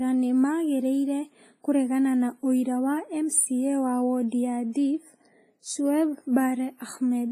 nĩ maageririe kũregana na ũira wa MCA wa wondi ya Diff, Shueb Bare Ahmed,